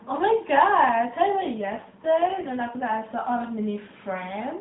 [oh]-my-god I tell you about yester~ and then after that I saw all of Min-Yi friend